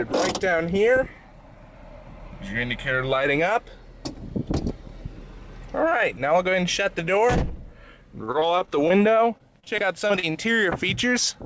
right down here. your indicator lighting up? All right, now I'll go ahead and shut the door, roll up the window, check out some of the interior features.